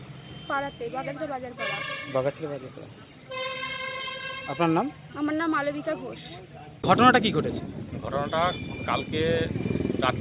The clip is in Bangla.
পাড়াতেই বাগানটা বাজার পাড়া বাগাছড়া বাজার পাড়া আপনার নাম আমার নাম মালবিকা ঘোষ ঘটনাটা কি ঘটেছে ঘটনাটা কালকে